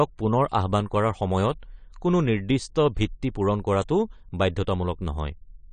পুনৰ আহ্বান কৰাৰ সময়ত কোনো নিৰ্দিষ্ট ভিত্তি পূৰণ কৰাটো বাধ্যতামূলক নহয়।